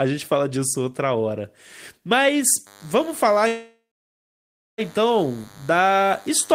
a gente fala disso outra hora. Mas. Vamos falar então da história, né, de Shaman King, porque